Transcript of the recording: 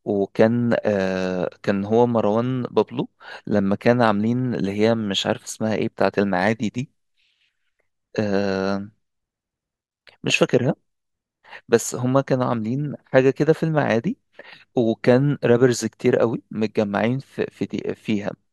وكان آه كان هو مروان بابلو لما كان عاملين اللي هي مش عارف اسمها ايه بتاعة المعادي دي آه مش فاكرها بس هما كانوا عاملين حاجة كده في المعادي وكان رابرز كتير قوي متجمعين في في دي فيها